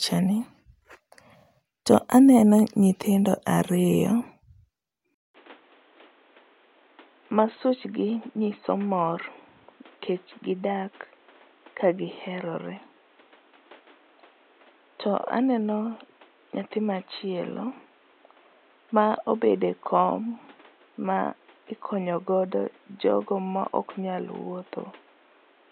pichani to aneno nyithindo ariyo ma suchgi nyiso mor nikech gidak ka giherore, to aneno nyathi machielo ma obedo e kom ma ikonyo godo jogo ma ok nyal wuotho